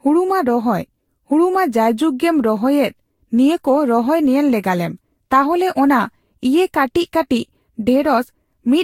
ᱦᱩᱲᱩᱢᱟ ᱨᱚᱦᱚᱭ ᱦᱩᱲᱩᱢᱟ ᱡᱟᱭᱡᱩᱜ ᱜᱮᱢ ᱨᱚᱦᱚᱭᱮᱫ ᱱᱤᱭᱟᱹᱠᱩ ᱨᱚᱦᱚᱭ ᱧᱮᱞ ᱞᱟᱜᱟᱞᱮᱢ ᱛᱟᱦᱚᱞᱮ ᱚᱱᱟ ᱤᱭᱟᱹ ᱠᱟᱹᱴᱤᱡ ᱠᱟᱹᱴᱤᱡ ᱰᱷᱮᱸᱲᱚᱥ ᱢᱤᱫ